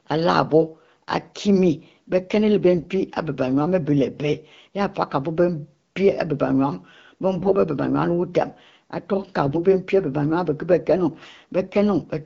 leh abui ari kieabui lara bui ari kie mie leh mpi abie benyin ari bie biele bie hieh afieh kie bui mpi benyin, buibub ari bie benyin leh butem ari tum kie bie biempi ari bie benyin kiekieh biekennu, leh fieh